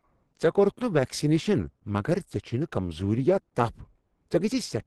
ژےٚ كورُتھ نہٕ ویكسِنیشن مگر ژےٚ چھوٚے نہٕ كمزوری یا تَپھ۔ ژےٚ گژھی